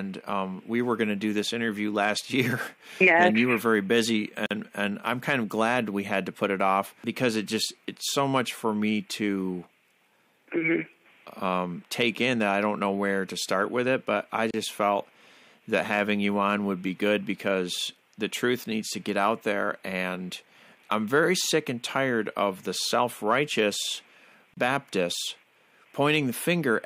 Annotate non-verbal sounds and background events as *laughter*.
um, we were going to do this interview last year, *laughs* yes. and you were very busy, and and I'm kind of glad we had to put it off because it just it's so much for me to mm-hmm. um, take in that I don't know where to start with it, but I just felt that having you on would be good because the truth needs to get out there, and I'm very sick and tired of the self righteous Baptists pointing the finger